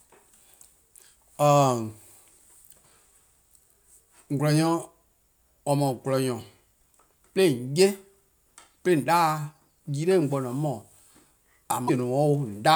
:Oror: :gwlor-nyor :or :mor :gwlor-nyor, 'de :on 'ye-a, 'de :on 'da, yi 'nor 'on bo :a :mor 'o,